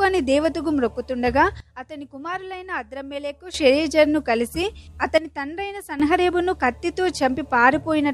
అని దేవతకు మ్రొక్కుతుండగా అతని కుమారులైన అద్రమెలకు శరీజర్ను కలిసి అతని తండ్రైన సనహరేబును కత్తితో చంపి పారిపోయినట్లు